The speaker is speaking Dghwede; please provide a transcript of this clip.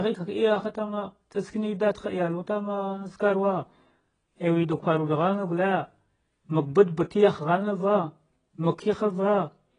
ragha kaka ie ha, tsa skane dadaha iyawa tan starwa we da kwarmanda halna gute, maka badabe ta yah ngalnav maka kihava